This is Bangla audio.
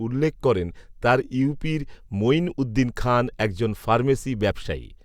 উল্লেখ করেন, তার ইউপির মঈন উদ্দিন খান একজন ফার্মেসি ব্যবসায়ী